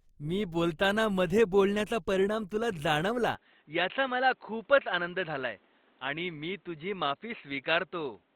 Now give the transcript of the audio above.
मी बोलताना मधे बोलण्याचा परिणाम तुला जाणवला याचा मला खूपच आनंद झालाय आणि मी तुझी माफी स्वीकारतो.